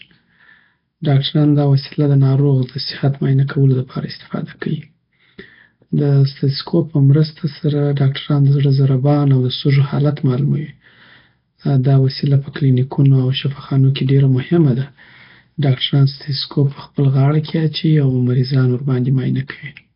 ډاکټران دا وسیله د ناروغ د صحت معاینه کولو لپاره استفاده کوی د سټیتوسکوپ مرسته سره، ډاکټران د زړه د ضربان او د سږو حالت معلوموی دا وسیله په کلینیکونو او شفاخانو کې ډېره مهمه ده. داکتران سټیتوسکوپ په خپل غاړه کی اچوی او مریضان ورباندی معاینه کوی